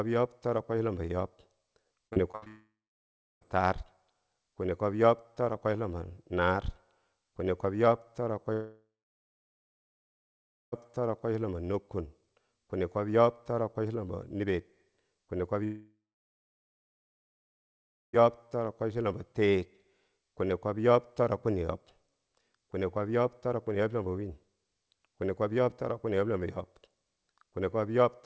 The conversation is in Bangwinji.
yob toro kwochulombo yob, kwini kwob taar, kwini kwob yob toro kwobchulombo naar, kwini kwob yob toro yob toro kwobchulombo nukkun, kwini kwob yob toro kwobchulombo niber, kwini kwob yob toro kwobchulombo teer, kwini kwob yob toro kwini yob, kwini kwob yob toro kwini yob chulombo wiin, kwini kwob yob toro kwini yob chulombo yob, kwini kwob yob